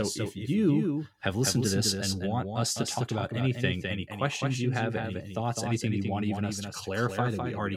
so if you have listened to this and want us to talk about anything, any questions you have, any thoughts, anything you want even us to clarify that we